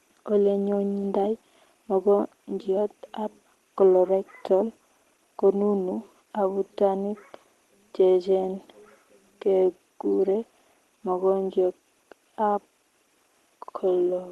Olee nyonyidai mogongiot ab colorectal konunuu abutanik cheechen kekuree mongongiot ab